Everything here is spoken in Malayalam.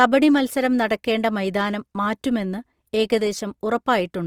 കബഡി മൽസരം നടക്കേണ്ട മൈദാനം മാറ്റുമെന്ന് ഏകദേശം ഉറപ്പായിട്ടുണ്ട്